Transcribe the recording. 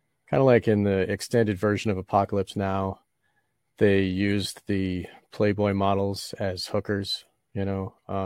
kind of like in the extended version of Apocalypse Now. They used the Playboy models as hookers, you know, um,